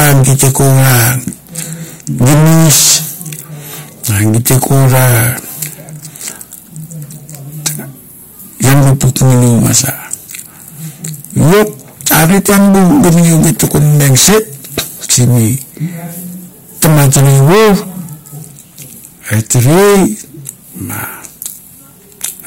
gi te ko ra gimis a gi te ko ra, ian bu puk nginou ma sa. Iok arete ian bu benengeu giet ko deng sen simi tamat rei vour, et rei ma